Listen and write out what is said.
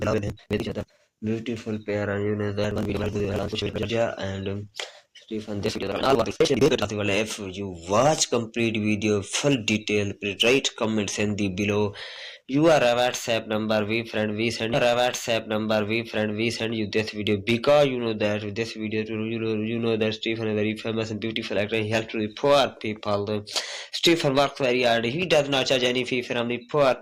they love with each other. Beautiful pair and you know that one will love with Georgia and. Um, this video and all special if you watch complete video full detail please write comments in the below you are a whatsapp number we friend we send you this video because you know that this video you know you know that stephen is very famous and beautiful actor he helps the poor people stephen works very hard he does not charge any fee from the poor